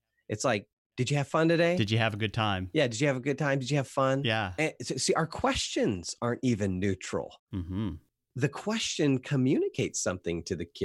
It's like, did you have fun today? Did you have a good time? Yeah. Did you have a good time? Did you have fun? Yeah. And see, our questions aren't even neutral. Mm-hmm. The question communicates something to the kid